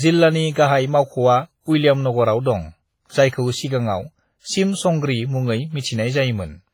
"जिल्लानि गाहाय मावख'आ उइलियामनगरआव दं, जायखौ सिगाङाव सिमसंग्रि मुङै मिथिनाय जायोमोन।"